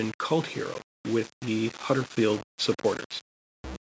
cult hero with the Huddersfield supporters.